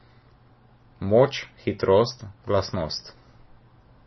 Moč, hitrost, glasnost...